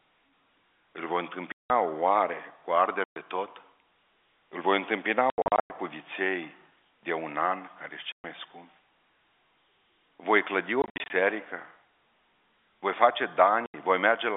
Îl voi întâmpina oare cu arderi de tot? Îl voi întâmpina oare cu viței de un an, care e cel mai scump. Voi clădi o biserică, voi face danii, voi merge la